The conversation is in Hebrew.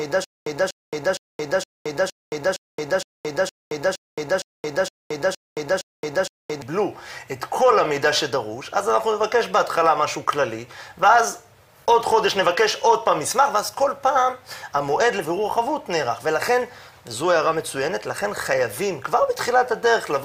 המידע קיבלו את כל המידע שדרוש, אז אנחנו נבקש בהתחלה משהו כללי, ואז עוד חודש נבקש עוד פעם מסמך, ואז כל פעם המועד לבירור החבות נערך. ולכן, זו הערה מצוינת, לכן חייבים כבר בתחילת הדרך לבוא